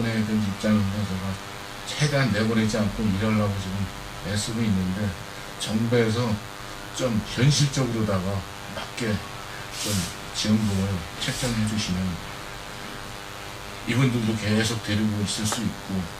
내보내야 될 입장인데 제가 최대한 내보내지 않고 일하려고 지금 애쓰고 있는데 정부에서 좀 현실적으로다가 맞게 좀 지원금을 책정해 주시면 이분들도 계속 데리고 있을 수 있고